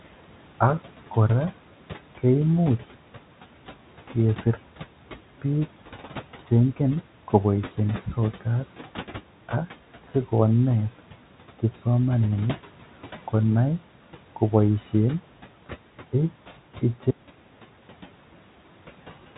ak kora kimuch kesir biik chengen koboishen sokat asikonet kipsomaninik konai koboishen icheket